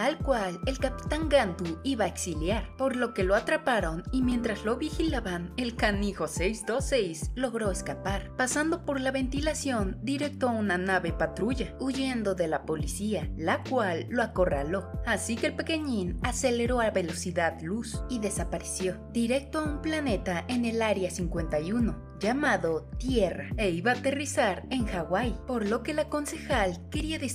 al cual el capitán Gantu iba a exiliar, por lo que lo atraparon y mientras lo vigilaban, el canijo 626 logró escapar, pasando por la ventilación directo a una nave patrulla, huyendo de la policía, la cual lo acorraló. Así que el pequeñín aceleró a velocidad luz y desapareció, directo a un planeta en el Área 51, llamado Tierra e iba a aterrizar en Hawái, por lo que la concejal quería